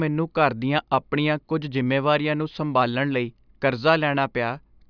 ਮੈਨੂੰ ਘਰ ਦੀਆਂ ਆਪਣੀਆਂ ਕੁੱਝ ਜ਼ਿੰਮੇਵਾਰੀਆਂ ਨੂੰ ਸੰਭਾਲਣ ਲਈ ਕਰਜ਼ਾ ਲੈਣਾ ਪਿਆ